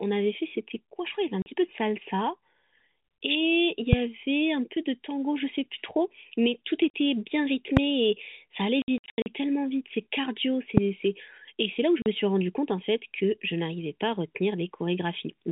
on avait fait, c'était quoi, je crois, il y avait un petit peu de salsa, Et il y avait un peu de tango, je sais plus trop, mais tout était bien rythmé et ça allait vite, ça allait tellement vite, c'est cardio, c'est, c'est... Et c'est là où je me suis rendu compte en fait que je n'arrivais pas à retenir les chorégraphies.